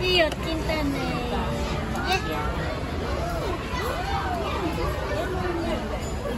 有溏心蛋呢。